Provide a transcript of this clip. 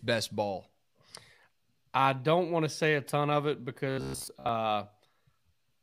best ball? I don't want to say a ton of it because uh,